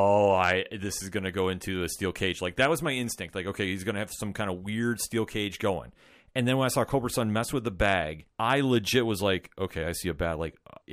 oh, I this is gonna go into a steel cage. Like that was my instinct. Like okay, he's gonna have some kind of weird steel cage going. And then when I saw Cobra Sun mess with the bag, I legit was like, okay, I see a bad. Like,